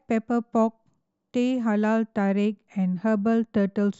Pepper Pork Teh Halia Tarik and herbal Turtle